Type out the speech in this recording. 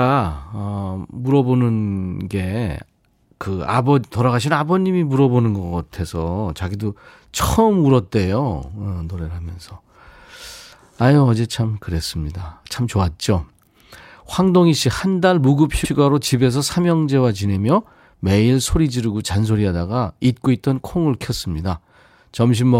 내가 어 물어보는 게 그 아버 돌아가신 아버님이 물어보는 것 같아서 자기도 처음 울었대요. 어, 노래를 하면서. 아유 어제 참 그랬습니다. 참 좋았죠. 황동희 씨 한 달 무급 휴가로 집에서 삼형제와 지내며 매일 소리 지르고 잔소리하다가 잊고 있던 콩을 켰습니다. 점심